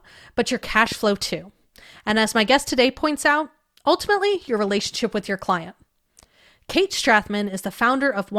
but your cash flow too. And as my guest today points out, ultimately your relationship with your client. Kate Strathman is the founder of